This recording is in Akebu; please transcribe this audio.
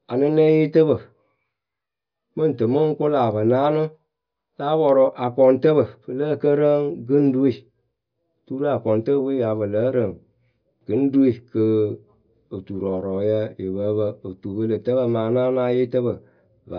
anɨnɛyeetǝpǝ mɨ ŋ tɨ mɨ ŋ kʊla, pɨ naanɨ. Láa pɔrʊ akɔŋtǝpǝ pɨ lǝ́ǝ kǝrǝŋ gɨŋɖɨwe turu akɔŋtǝpɨwe pɨ ya pɨ lǝ́ǝ rǝŋ. gɨŋɖɨwe kɨ oturɔɔrɔɔyǝ yɨ pǝǝ pǝ otupɨlɨtǝpǝ mɨ anaanaayeetǝpǝ pɨ paa